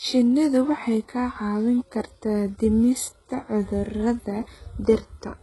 Shinnidu waxay kaa caawin kartaa dhimista cudurrada dhirta.